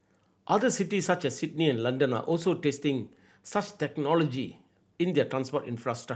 other cities such as Sydney and London are also testing such technology in their transport infrastructure